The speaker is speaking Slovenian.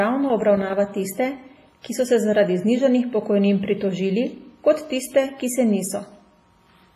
obravnava tiste, ki so se zaradi znižanih pokojnin pritožili, kot tiste, ki se niso.